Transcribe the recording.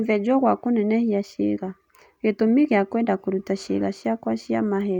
Gũthĩnjwo gwa kũnenehia ciĩga: Gĩtũmi gĩa kwenda kũruta ciĩga ciakwa 'cia maheeni'